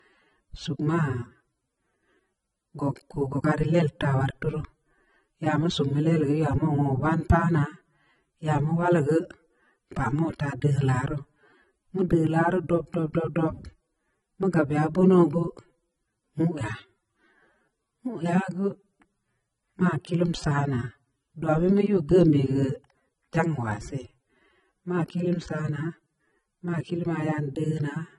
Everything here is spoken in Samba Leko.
Suuk ma'a gug gue le ta wartuuru ya ma sugue ya mu wu wumpa na ya mu wal ngue paa mota de geu la ru de laru mude laru da-da-da-dua mu gaap ya buuna gue nubuu ma kii lum sana'a dua mu yu gue begue ndzan wa sa'ay ma kilum sana'a ma kilum ya deh na'a